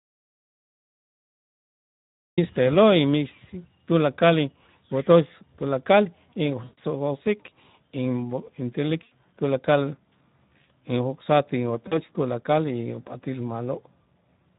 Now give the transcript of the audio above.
miis te'lo' y miis tulakal y wotoch tulakal intzo'otzik inb'o intulik tulakal injok'saj tinwotoch tulakal y pat'äl ma'lo'.